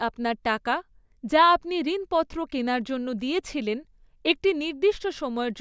আপনার টাকা, যা আপনি ঋণপত্র কেনার জন্য দিয়েছিলেন, একটি নির্দিষ্ট সময়ের